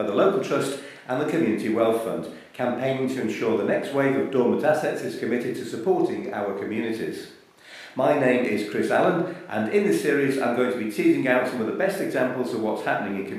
the Local Trust and the Community Wealth Fund, campaigning to ensure the next wave of dormant assets is committed to supporting our communities. My name is Chris Allen, and in this series, I'm going to be teasing out some of the best examples of what's happening in